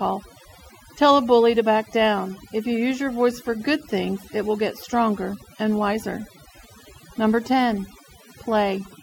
call. Tell a bully to back down. If you use your voice for good things, it will get stronger and wiser. Number 10, play.